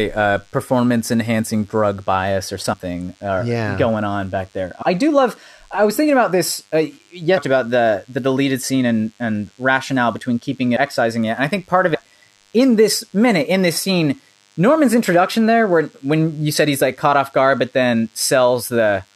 uh, performance enhancing drug bias or something uh, yeah. going on back there. I do love. I was thinking about this uh, yesterday. talked about the the deleted scene and and rationale between keeping it excising it, and I think part of that in this minute, in this scene, Norman's introduction there, where when you said he's like caught off guard, but then sells the